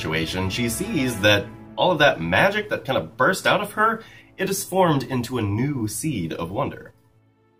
situation, she sees that all of that magic that kind of burst out of her, it is formed into a new seed of wonder.